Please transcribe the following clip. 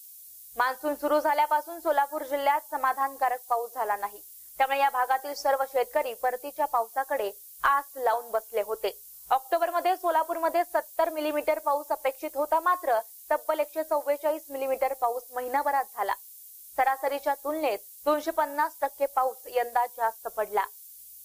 monsoon सुरू झाल्यापासून सोलापूर जिल्ह्यात समाधानकारक पाऊस झाला नाही त्यामुळे या भागातील सर्व शेतकरी परतीच्या पावसाकडे आस लावून बसले होते ऑक्टोबर मध्ये सोलापूरमध्ये सत्तर मिलीमीटर पाऊस अपेक्षित होता मात्र तब्बल एकशे चव्वेचाळीस मिलीमीटर पाऊस महिनाभरात झाला सरासरीच्या तुलनेत दोनशे पन्नास टक्के पाऊस यंदा जास्त पडला